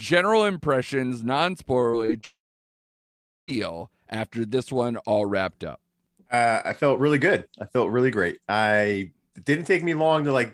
General impressions, non spoilerly, feel after this one all wrapped up? Uh, I felt really good. I felt really great. I didn't take me long to like